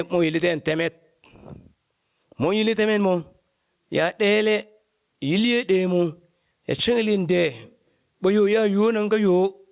yiili ten temet, mon yilli temet mo, ya ɗelle yilli ye ɗee, mo ya shingling de ɓa yo ya yonan kayo,